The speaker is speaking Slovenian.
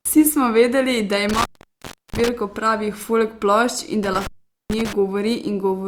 Vsi smo vedeli, da zbirko pravih folk plošč in govori in govori